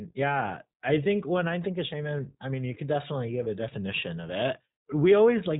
yeah, I think when I think of shame, I mean, you could definitely give a definition of it. We always like